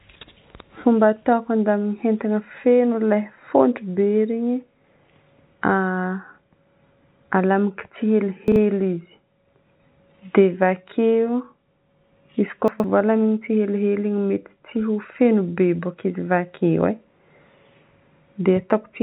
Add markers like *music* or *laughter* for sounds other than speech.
Fomba ataoko handamigna entagna feno ilay fôntro be ery, aah *hesitation* alamiko tsihelihely izy dia vakeo izy ko efa voalamigna tsihelihely igny, mety tsy ho feno be boka izy vakeo e. Dia ataoko